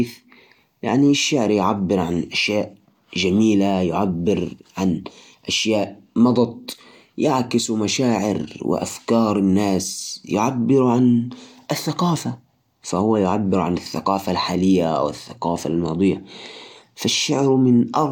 الشعر يعبر عن مشاعر الناس وتجاربهم في الوقت الحالي. ويعكس قضايا المجتمع، مثل الحب والحرية والعدالة. ومع تطور الأساليب الشعرية، أصبح الشعر أيضاً يستخدم في الثنون الحديثة. مثل